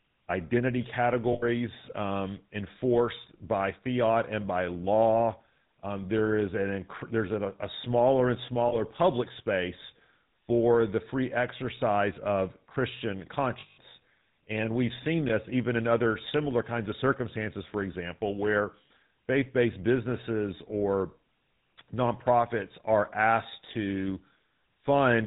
identity categories um, enforced by fiat and by law. Um, there is an there's a, a smaller and smaller public space for the free exercise of Christian conscience. And we've seen this even in other similar kinds of circumstances, for example, where faith based businesses or nonprofits are asked to fund